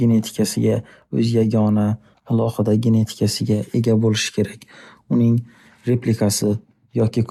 genetikasiga, o’z yagona, alohida genetikasiga ega bo’lishi kerak. Uning replikasi yoki